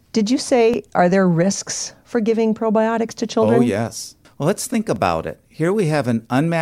Did you say, are there risks for giving probiotics to children? Oh, yes. Well, let's think about it. Here we have an